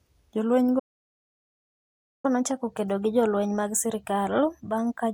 Jolwenygo nochako kedo gi jolweny mag sirkal bang’ ka